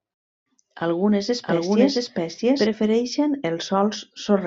Algunes espècies prefereixen els sòls